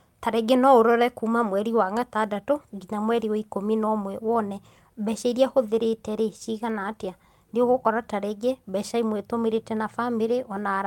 tarĩngĩ no ũrore kuuma mweri wa gatandatũ nginya mweri wa ikũmi na ũmwe wone mbeca iria hũthĩrĩte rĩ, cigana atia, nĩ ũgũkora tarĩngĩ mbeca imwe ũtũmĩrĩte na bamiri ona